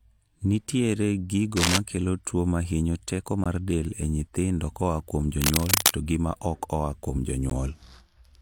Nitiere gigo makelo tuo mahinyo teko mar del e nyithindo koa kuom jonyuol to gima ok oa kuom jonyuol